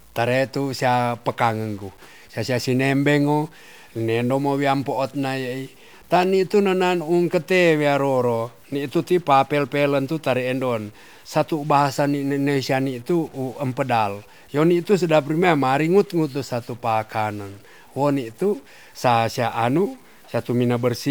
tare ku sia pekangen ku sa sia sinenbeng ngo nendo mo wiam poot nai yei, tan ni tu nenaan um kete wia roro ni tu ti pa pel pelen tu tare endon. satu bahasa ni nene sya ni tu u empedal yo nitu sedap remea maringut ngut satu pakanen. wo nitu sa sia anu satu mina bersi